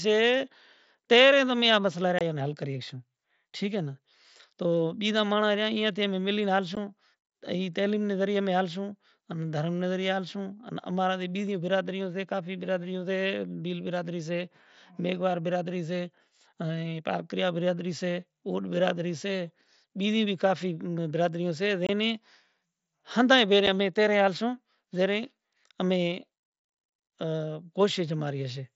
امارو کو سوڑی بھی اپاڑے زائیسے تو بھی امارو کو ہانبڑے واڑو نتھی مانڑو دھکا کھائی کھائی وچارو نیٹھ وڑے پوتاں نوں گھر کرے مانڑاں کن زائے تو مانڑو بھی کوئی ہنبڑیا ہاروں تیار